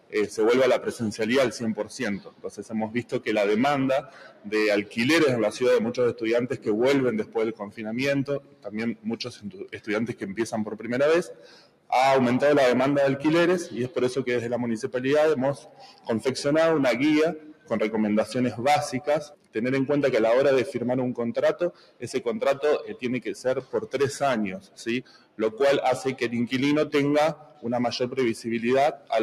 eh, se vuelve a la presencialidad al 100%. Entonces hemos visto que la demanda de alquileres en la ciudad de muchos estudiantes que vuelven después del confinamiento, también muchos estudiantes que empiezan por primera vez, ha aumentado la demanda de alquileres y es por eso que desde la municipalidad hemos confeccionado una guía con recomendaciones básicas, tener en cuenta que a la hora de firmar un contrato, ese contrato eh, tiene que ser por tres años, ¿sí? lo cual hace que el inquilino tenga una mayor previsibilidad a